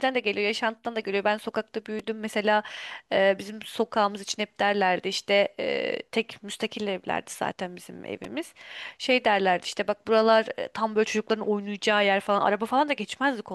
de geliyor, yaşantıdan da geliyor. Ben sokakta büyüdüm. Mesela e, bizim sokağımız için hep derlerdi işte e, tek müstakil evlerdi zaten bizim evimiz. Şey derlerdi işte bak buralar e, tam böyle çocukların oynayacağı yer falan. Araba falan da geçmezdi